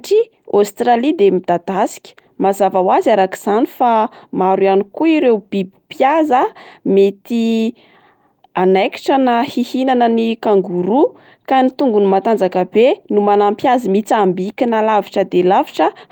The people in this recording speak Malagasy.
satria Aostralia de midadasika, mazava ho azy arak'izany fa maro ihany koa ireo biby mpihaza mety anaikitra na hihinana ny kangoroa ka ny tongony matanjaka be no manampy azy mitsambikina alavitra de lavitra